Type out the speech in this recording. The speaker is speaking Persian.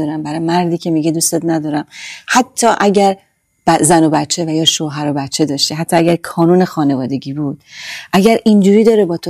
ندارم برای مردی که میگه دوستت ندارم حتی اگر زن و بچه و یا شوهر و بچه داشته حتی اگر کانون خانوادگی بود اگر اینجوری داره با تو